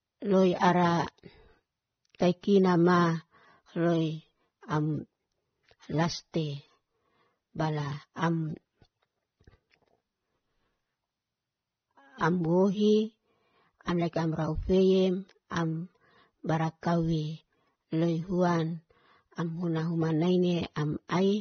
loy ara taikina ma, loy am laste bala am am buhi. Am laika amraufeye, am barakawe loy huan am muna humanaine, am ai.